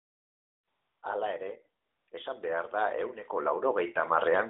Hala ere, esan behar da ehuneko laurogeita hamarrean